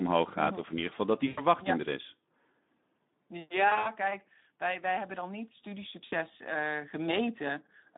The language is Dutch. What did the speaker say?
omhoog gaat, mhm. of in ieder geval dat die verwachting er is. Ja, kijk, wij, wij hebben dan niet studiesucces uh, gemeten.